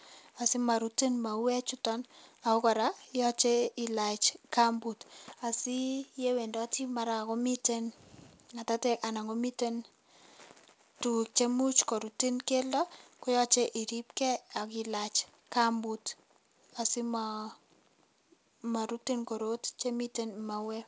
asimarutiin mauweek chutoon ako kora ko yachei ilaach kampuut asi ye wendatii mara komiteen ngatateek anan komiteen tuguuk che muuch korutiin keldaa koyachei ilaach kampuut asimarutiin koroot che miten mauweek.